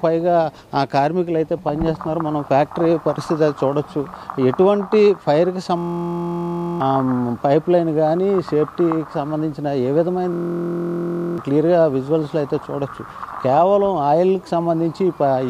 పైగా ఆ కార్మికులు అయితే పనిచేస్తున్నారు మనం ఫ్యాక్టరీ పరిస్థితి చూడొచ్చు ఎటువంటి ఫైర్కి పైప్ లైన్ కానీ సేఫ్టీకి సంబంధించిన సంబంధించిన ఏ విధమైనది క్లియర్గా విజువల్స్లో అయితే చూడొచ్చు కేవలం ఆయిల్కి సంబంధించి